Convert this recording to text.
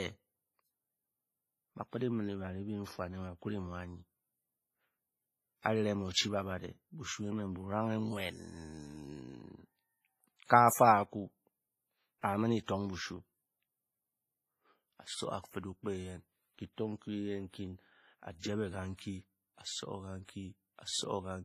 Ka pantu ba mani tong boshu nan